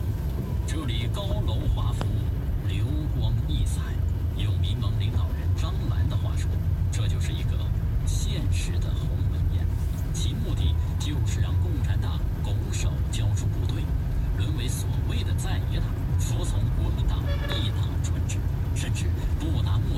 这里高楼华服，流光溢彩。用民盟领导人张澜的话说，这就是一个现实的鸿门宴，其目的就是让共产党拱手交出部队，沦为所谓的党。